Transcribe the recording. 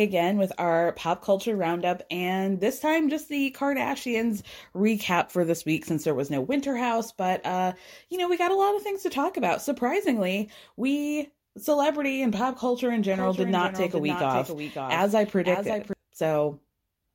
again with our pop culture roundup, and this time just the Kardashians recap for this week since there was no Winter House. But, uh, you know, we got a lot of things to talk about. Surprisingly, we, celebrity and pop culture in general, did not take a week off as I predicted. So